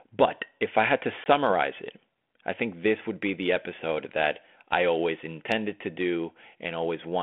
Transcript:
But if I had to summarize it, I think this would be the episode that I always intended to do and always